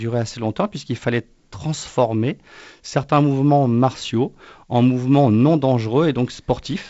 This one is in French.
duré assez longtemps puisqu'il fallait transformer certains mouvements martiaux en mouvements non dangereux et donc sportifs.